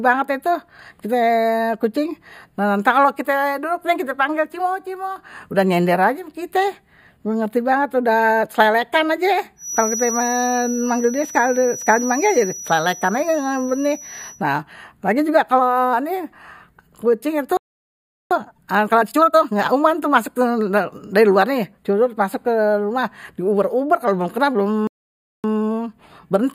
banget tu kite kucing ntar kalau kite duduknya kite panggil cimo-cimo udah nyendir aja kite ngerti banget udah selelekan aja kalau kite memanggil dia sekali sekali dimanggil aja dia selelekan aja ngerti nah lagi juga kalau ini kucing tu kalau cecurut tuh nggak umpan tuh masuk ke dari luar ini cecurut masuk ke rumah di uber-uber kalau belum kena belum berhenti